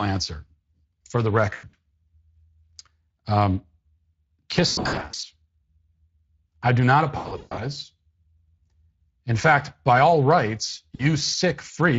answer for the record. Um, Kiss my ass. I do not apologize. In fact, by all rights, you sick freaks